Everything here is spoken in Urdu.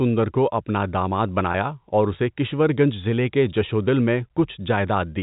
سُندر کو اپنا داماد بنایا اور اسے کشور گنج ضلع کے جشودل میں کچھ جائیداد دی۔